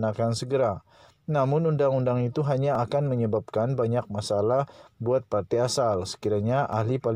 segera. Namun undang-undang itu hanya akan menyebabkan banyak masalah buat parti asal sekiranya ahli